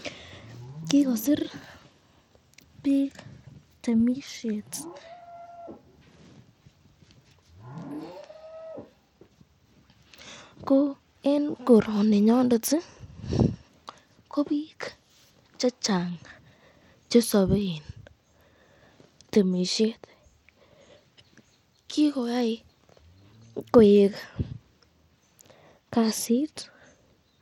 Kikosir bik temisyet, ko eng koroninyondet ko bik chechang chesaben temisyet, kikotai koek kasit